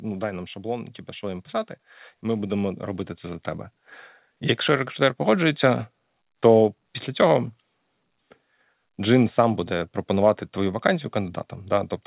ну, дай нам шаблон, типа, що їм писати, ми будемо робити це за тебе. І якщо рекрутер погоджується, то після цього джин сам буде пропонувати твою вакансію кандидатам. Да? Тобто